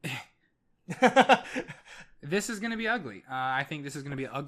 here. this is going to be ugly. Uh, I think this is going to be